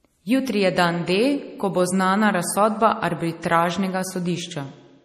Jutri je dan D, ko bo znana razsodba arbitražnega sodišča.